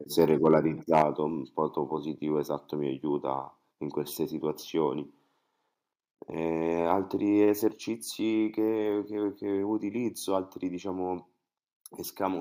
se regolarizzato, un po' positivo esatto mi aiuta in queste situazioni. Ehm, altri esercizi che che che utilizzo, altri diciamo